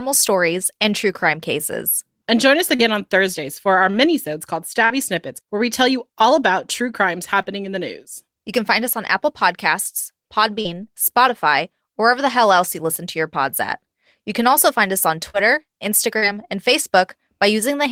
stories and true crime cases. And join us again on Thursdays for our mini-sodes called Stabby Snippets, where we tell you all about true crimes happening in the news. You can find us on Apple Podcasts, Podbean, Spotify, wherever the hell else you listen to your pods at. You can also find us on Twitter, Instagram, and Facebook by using the